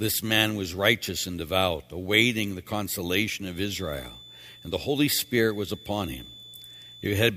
this man was righteous and devout, awaiting the consolation of Israel, and the Holy Spirit was upon him. It had